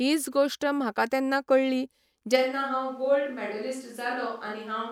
हीच गोश्ट म्हाका तेन्ना कळ्ळी जेन्ना हांव गोल्ड मेडलिस्ट जालो आनी हांव